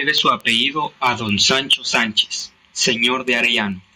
su apellido a don Sancho Sánchez, señor de Arellano.